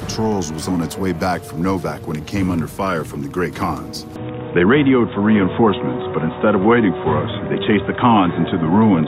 patrols was on its way back from Novak when it came under fire from the Great Khans. They radioed for reinforcements, but instead of waiting for us, they chased the Khans into the ruins